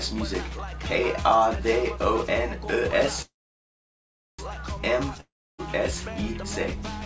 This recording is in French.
Music. K A V O N E S M S I C.